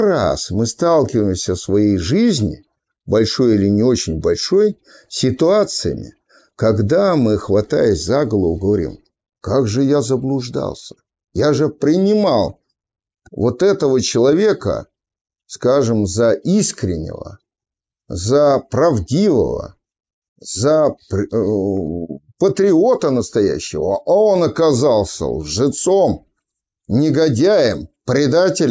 раз мы сталкиваемся в своей жизни, большой или не очень большой, с ситуациями, когда мы, хватаясь за голову, говорим, как же я заблуждался, я же принимал вот этого человека, скажем, за искреннего, за правдивого, за э, патриота настоящего, а он оказался лжецом, негодяем, предателем